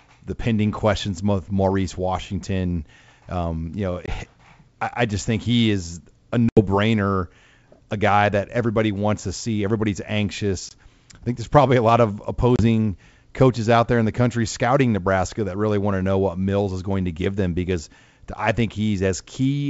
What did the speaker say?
the pending questions with Maurice Washington. Um, you know, I, I just think he is a no brainer, a guy that everybody wants to see. Everybody's anxious. I think there's probably a lot of opposing coaches out there in the country scouting Nebraska that really want to know what Mills is going to give them because – I think he's as key